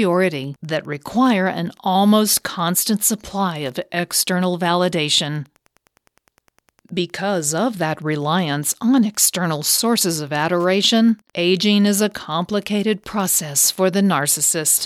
that require an almost constant supply of external validation. Because of that reliance on external sources of adoration, aging is a complicated process for the narcissist.